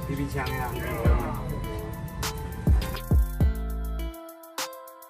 皮皮车那样。